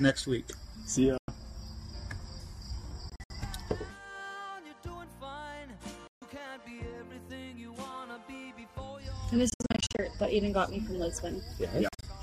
next week. See ya. And this is my shirt that Eden got me from Lisbon. Yes.